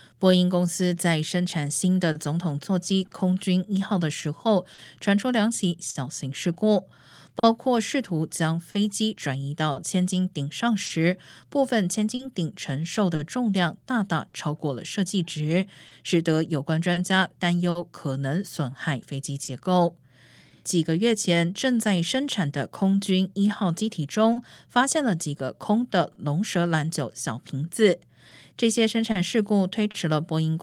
波音公司在生产新的总统座机“空军一号”的时候，传出两起小型事故，包括试图将飞机转移到千斤顶上时，部分千斤顶承受的重量大大超过了设计值，使得有关专家担忧可能损害飞机结构。几个月前正在生产的空军一号机体中，发现了几个空的龙舌兰酒小瓶子。这些生产事故推迟了波音